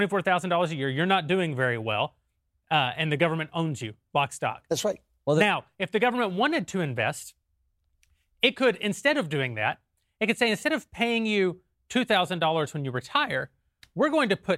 four thousand dollars a year. You're not doing very well uh, and the government owns you, lock stock. That's right. Well, now, if the government wanted to invest, it could instead of doing that, it could say instead of paying you two thousand dollars when you retire, we're going to put